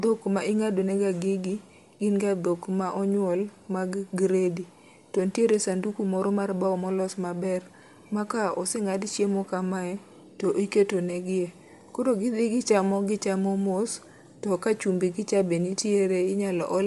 dhok ma ing'ado ne ga gigi gin ga dhok ma onyuol mag gredi. To ntiere sanduku moro mar bau molos maber, ma ka oseng'ad chiemo kamae, to iketo ne gie. Koro gidhi gichamo gichamo mos, to ka chumbi gi cha nitiere, inyalo ol